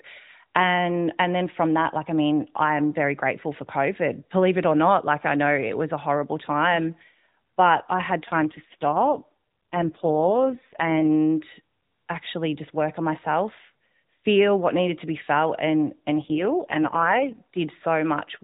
And and then from that, like I mean, I'm very grateful for COVID. Believe it or not, like I know it was a horrible time, but I had time to stop and pause and actually just work on myself feel what needed to be felt and and heal. And I did so much